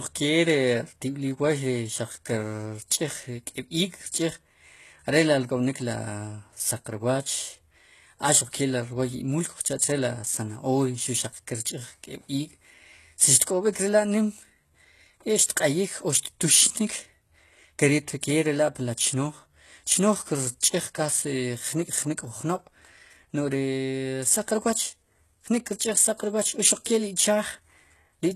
xuqkee ri rtib'liil woy kirch'ij k'eeb' iik' kir ch'ij are'la ri rk'b'nik ri saq rwooch, a xuq ke ri rwoy imul kuj cha'chee ri zanahoria xu xaq kirch'iij keeb' ik' si xtk'ob'ik ri la' nim i xtq'eyik o xttuxnik nkere'ketlelá kepli chnooj chnooj kirch'ij casi jnik'jnik'wu jnob' no'j ri saq rwooch jnik'kirch'iij saq rwooch o xuq ke ri ichaaj